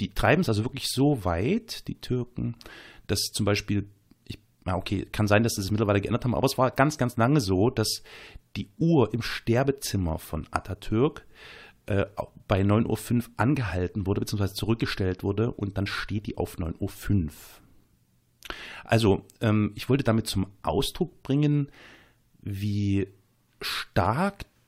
die treiben es also wirklich so weit, die Türken, dass zum Beispiel, ich, na okay, kann sein, dass sie es mittlerweile geändert haben, aber es war ganz, ganz lange so, dass die Uhr im Sterbezimmer von Atatürk äh, bei 9.05 Uhr angehalten wurde, beziehungsweise zurückgestellt wurde und dann steht die auf 9.05 Uhr. Also, ähm, ich wollte damit zum Ausdruck bringen, wie stark